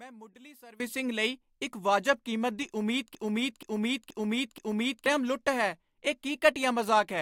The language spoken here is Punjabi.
ਮੈਂ ਮੁੱਢਲੀ ਸਰਵਿਸਿੰਗ ਲਈ ਇੱਕ ਵਾਜਬ ਕੀਮਤ ਦੀ ਉਮੀਦ ਸ਼ਰੇਆਮ ਲੁੱਟ ਹੈ! ਇਹ ਕੀ ਘਟੀਆ ਮਜ਼ਾਕ ਹੈ?